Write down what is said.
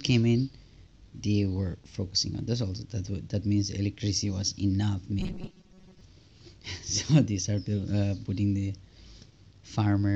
came in, they were focusing on this also. That that means electricity was enough, maybe. so they started uh, putting the farmer